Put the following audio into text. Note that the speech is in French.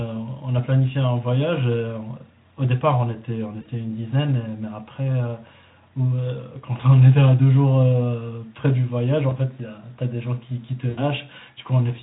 euh, on a planifié un voyage. et on- au départ, on était, on était une dizaine, et- mais après, euh, ou, euh, quand on était à deux jours euh, près du voyage, en fait, il y a, t'as des gens qui, qui te lâchent. Du coup, on est